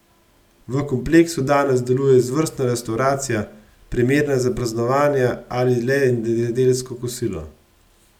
V kompleksu danes deluje izvrstna restavracija, primerna za praznovanja ali le nedeljsko kosilo.